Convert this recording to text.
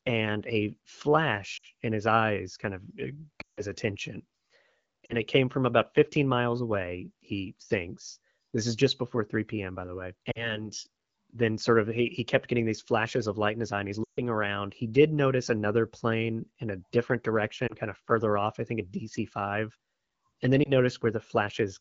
and a flash in his eyes kind of uh, attention and it came from about 15 miles away, he thinks. This is just before 3 p.m., by the way. And then, sort of, he, he kept getting these flashes of light in his eye and he's looking around. He did notice another plane in a different direction, kind of further off, I think a DC 5. And then he noticed where the flashes